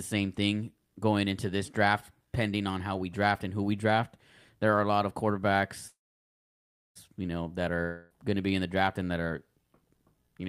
same thing going into this draft, pending on how we draft and who we draft. There are a lot of quarterbacks, you know, that are going to be in the draft and that are, you